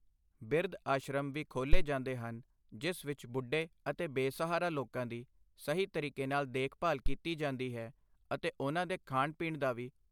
ਬਿਰਧ ਆਸ਼ਰਮ ਵੀ ਖੋਲ੍ਹੇ ਜਾਂਦੇ ਹਨ ਜਿਸ ਵਿੱਚ ਬੁੱਢੇ ਅਤੇ ਬੇਸਹਾਰਾ ਲੋਕਾਂ ਦੀ ਸਹੀ ਤਰੀਕੇ ਨਾਲ ਦੇਖਭਾਲ ਕੀਤੀ ਜਾਂਦੀ ਹੈ ਅਤੇ ਉਹਨਾਂ ਦੇ ਖਾਣ ਪੀਣ ਦਾ ਵੀ